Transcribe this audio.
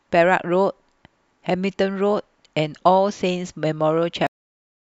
Perak Road Hamilton Road and All Saints Memorial Chapel